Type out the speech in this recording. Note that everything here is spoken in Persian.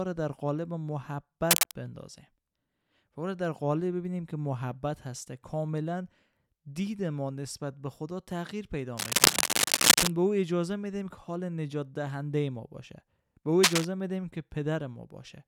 را در قالب محبت بندازیم و را در قالب ببینیم که محبت هسته کاملا دید ما نسبت به خدا تغییر پیدا میکنه چون به او اجازه میدیم که حال نجات دهنده ما باشه به او اجازه میدیم که پدر ما باشه